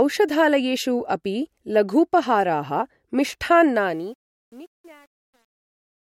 औषधालयेषु अपि लघूपहाराः, मिष्टान्नानि, निक्न्याक्स् च लभ्यन्ते।